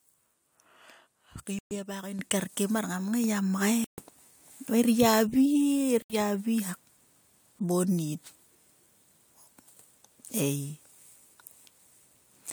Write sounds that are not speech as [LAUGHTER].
[YAWNS] kaeviem a ngainker kim mar ngar ngai mgai ngir gia vi va kvi hak kmonit ei